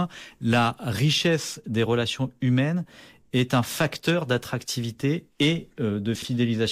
la richesse des relations humaines est un facteur d'attractivité et euh, de fidélisation.